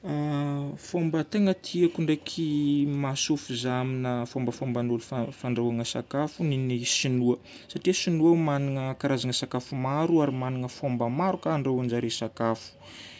Fomba tegna tiako ndraiky mahasofo za amina fombafomban'olo fandrahoagna sakafo ny an'ny Sinoa. Satria Sinoa magnana karazagna sakafo maro ary magnana fomba maro koa andrahoan-dry zareo sakafo.